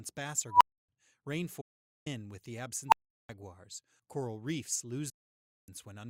bass are Rainforests thin with the absence jaguars. Coral reefs lose abundance when